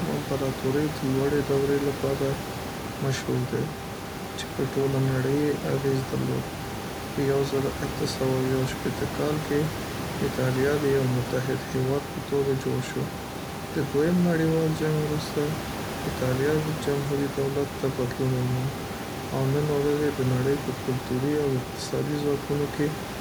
امپراتورۍ د لوړې دورې لپاره مشهور دی، چې په ټوله نړۍ یې اغیز درلود. په یو زره اته سوه او یو شپیته کال کې ایتالیا د یو متحد هیواد په توګه جوړ شو. د دویم نړیوال جنګ وروسته، ایتالیا د جمهوري دولت ته بدلون وموند، او نن ورځ یې د نړۍ په کلتوري او اقتصادي ځواکونو کې